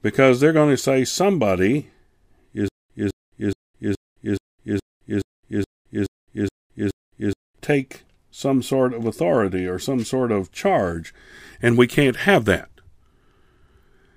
because they're going to say somebody is take some sort of authority or some sort of charge, and we can't have that.